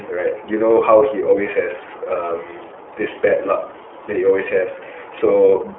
alright you know how he always has um this bad luck he always has